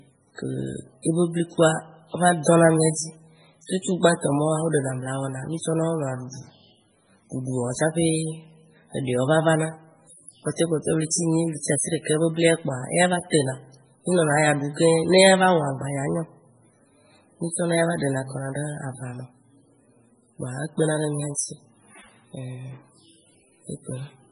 ke yebe blikua, va dɔ̃na mìa dzi. Tutugbãtɔ mɔwo wo ɖena bla wɔna, mì tsɔna wo nɔa ɖuɖu, ɖuɖua tsaƒe eɖeawo va vana, kpɔtɔa kpɔtɔa, letsi nyi, letsi asiɖeke be blia kpoa, eya va tena. Mì nɔna eya ɖu keŋ, ne eya va wɔa, mgba ya nya o. Mì tsɔna ya va ɖena kɔna ɖe ava me. Kpoa ekpena ɖe mìa ŋti, ye kpoe ma.